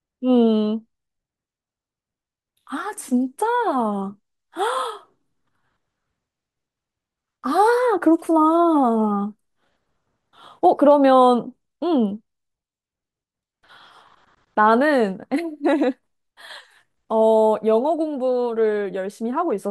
음, 아, 진짜? 아, 그렇구나. 어, 그러면, 음, 나는, 어, 영어 공부를 열심히 하고